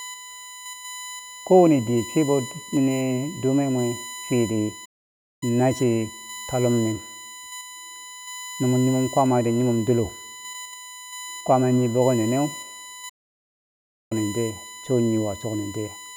kowane diye chwibo nini dume mweu chwiti nachi twalumnen no mo nyimon kwaamadi nyimo dilo kwaama nii bau ki neneu choknen tiye cho ni wo a choknen tiye